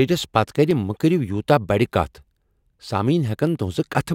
پتہٕ کنہ مہ کٔرو یوٗتاہ بڑ کتھ۔ سامعین ہیکن تہٕنزٕ کتھٕ